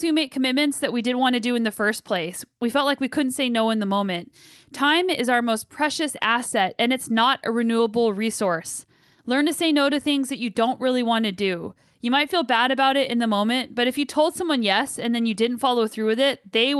we make commitments that we didn't want to do in the first place. We felt like we couldn't say no in the moment. Time is our most precious asset, and it's not a renewable resource. Learn to say no to things that you don't really want to do. You might feel bad about it in the moment, but if you told someone yes and then you didn't follow through with it, they